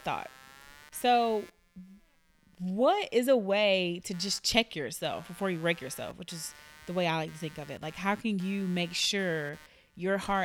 thought. So, what is a way to just check yourself before you wreck yourself, which is the way I like to think of it? Like, how can you make sure your heart